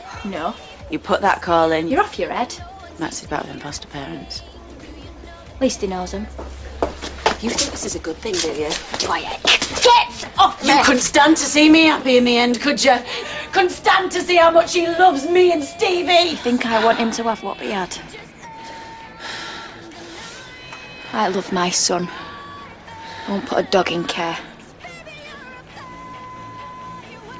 No. You put that call in. You're off your head. Max is back with imposter parents. At least he knows him. You think this is a good thing, do you? Quiet. Get off me! You couldn't stand to see me happy in the end, could you? Couldn't stand to see how much he loves me and Stevie. You think I want him to have what he had? I love my son. I won't put a dog in care.